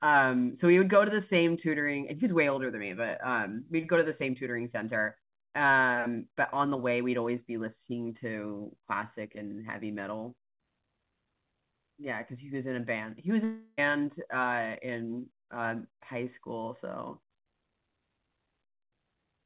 Um, so we would go to the same tutoring, and he was way older than me, but um, we'd go to the same tutoring center. Um, but on the way, we'd always be listening to classic and heavy metal. Yeah, because he was in a band. He was band uh in um high school, so.